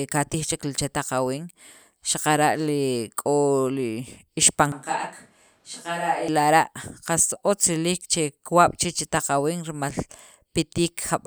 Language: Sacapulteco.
katij li chek chetaq aween xaqara' le k'ol ixpanka'k xaqara' e lara' qast otz riliik che kiwab' chi riij chetaq ween rimal petiik jab'ek